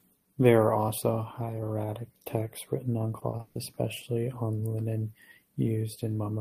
There are also hieratic texts written on cloth, especially on linen used in